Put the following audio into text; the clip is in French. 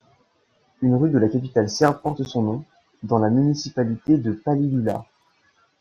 Une rue de la capitale serbe porte son nom, dans la municipalité de Palilula.